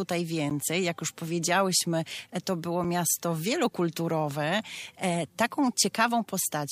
tutaj więcej. Jak już powiedziałyśmy, e, to było miasto wielokulturowe. E, taką ciekawą postacią